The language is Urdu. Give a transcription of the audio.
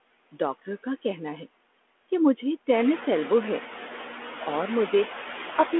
ڈاکٹر کا کہنا ہے کہ مجھے ٹینس ایلبو ہے اور مجھے اپنے